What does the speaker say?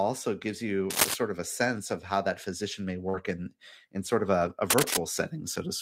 also gives you sort of a sense of how that physician may work in in sort of a, a virtual setting, so to